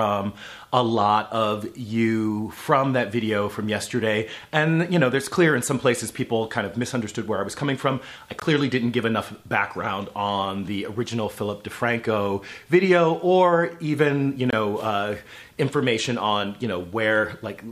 from a lot of you from that video from yesterday. And, you know, there's clear in some places people kind of misunderstood where I was coming from. I clearly didn't give enough background on the original Philip DeFranco video or even, you know, uh, information on you know where like